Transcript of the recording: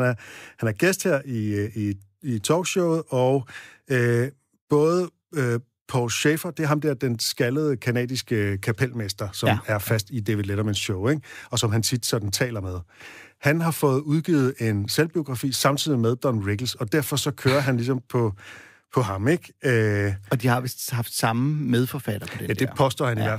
er, han er gæst her i, øh, i i talkshowet, og øh, både øh, Paul Schaefer, det er ham der, den skaldede kanadiske øh, kapelmester, som ja. er fast i David Lettermans show, ikke? og som han tit sådan taler med. Han har fået udgivet en selvbiografi samtidig med Don Riggles, og derfor så kører han ligesom på på ham, ikke? Øh, og de har vist haft samme medforfatter på det Ja, det der. påstår han ja. i hvert